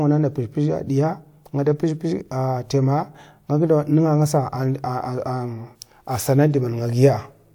mongwana na pzèpzè diya, mpzè pzè tèma nga ngasa sana dima nga giya.